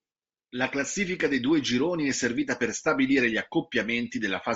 La classifica dei due gironi è servita per stabilire gli accoppiamenti della fase